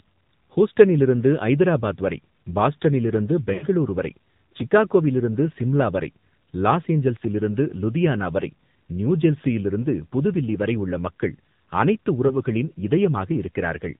ஹூஸ்டனிலிருந்து ஐதராபாத் வரை, பாஸ்டனிலிருந்து பெங்களூரு வரை, சிக்காகோவிலிருந்து சிம்லா வரை, லாஸ்ஏஞ்சல்சிலிருந்து லுதியானா வரை, நியூஜெர்சியிலிருந்து புதுதில்லி வரை உள்ள மக்கள் அனைத்து உறவுகளின் இதயமாக இருக்கிறார்கள்.